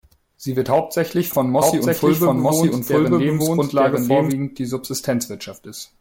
Sie wird hauptsächlich von Mossi und Fulbe bewohnt, deren Lebensgrundlage vorwiegend die Subsistenzwirtschaft ist.